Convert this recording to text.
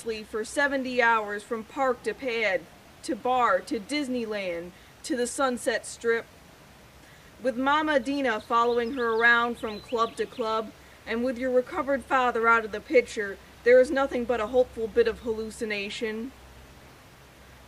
for 70 hours from park to pad, to bar, to Disneyland, to the Sunset Strip, with Mama Dina following her around from club to club, and with your recovered father out of the picture, there is nothing but a hopeful bit of hallucination.